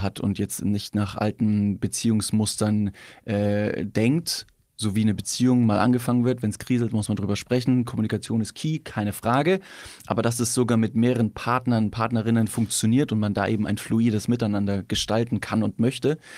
hat und jetzt nicht nach alten Beziehungsmustern äh, denkt, so wie eine Beziehung mal angefangen wird. Wenn es kriselt, muss man drüber sprechen. Kommunikation ist key, keine Frage. Aber dass es sogar mit mehreren Partnern, Partnerinnen funktioniert und man da eben ein fluides Miteinander gestalten kann und möchte,